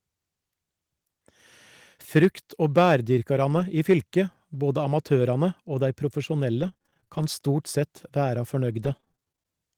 Frukt- og bærdyrkarane i fylket, både amatørane og dei profesjonelle, kan stort sett vera fornøgde.